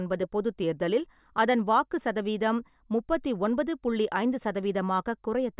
ஒன்பது பொதுத் தேர்தலில் அதன் வாக்கு சதவீதம் முப்பத்தி ஒன்பது புள்ளி ஐந்து சதவீதமாகக் குறையத்